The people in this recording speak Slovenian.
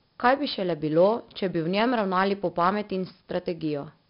Kaj bi šele bilo, če bi v njem ravnali po pameti in s strategijo!